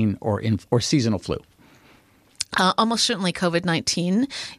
or in, or seasonal flu? Uh, almost certainly, COVID 19